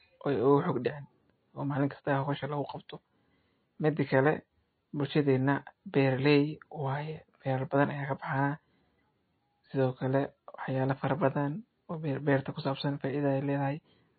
markii uu soo noqnoqonayo.